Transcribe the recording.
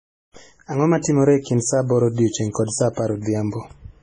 Ango matimore e kind saa aboro odiechieng' kod saa apar odhiambo.